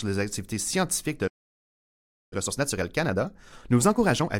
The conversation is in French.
sur les activités scientifiques de Ressources naturelles Canada, nous vous encourageons à